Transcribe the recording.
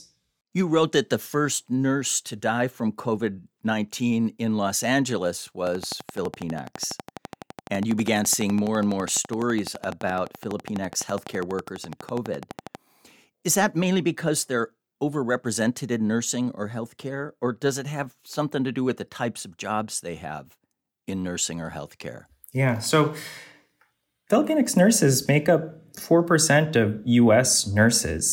you wrote that the first nurse to die from COVID 19 in Los Angeles was Filipinx. And you began seeing more and more stories about Filipinx healthcare workers and COVID. Is that mainly because they're overrepresented in nursing or healthcare, or does it have something to do with the types of jobs they have in nursing or healthcare? Yeah. So Filipinx nurses make up 4% of US nurses.